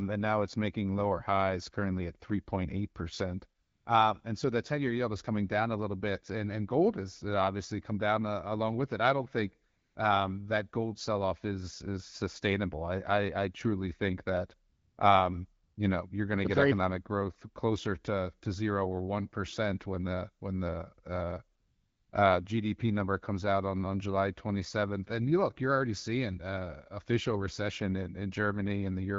and now it's making lower highs, currently at 3.8%. Um, and so the 10 year yield is coming down a little bit, and, and gold has obviously come down uh, along with it. I don't think um, that gold sell off is, is sustainable. I, I, I, truly think that um, you know you're going to get economic growth closer to, to zero or one percent when the when the uh, uh, GDP number comes out on, on July 27th. And you look, you're already seeing uh, official recession in, in Germany and the